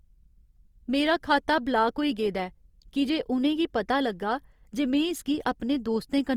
मेरा खाता ब्लाक होई गेदा ऐ की जे उ'नें गी पता लग्गा जे में इसगी अपने दोस्तें